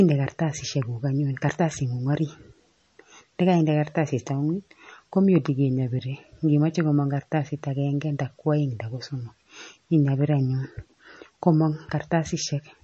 inde kartasishiek guk anyun, kartasit ng'ung orit, yekainde kartasit anyun, komite kiy ne birir, ngimeche komong kartasit agenge, nda koaeng' nda ko somok, en yapir anyun, komong kartasishiek